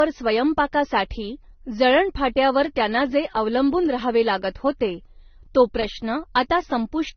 स्वयंपाकासाठी जळणफाट्यावर त्यांना जे अवलंबून रहावे लागत होते, तो प्रश्न आता संपुष्टात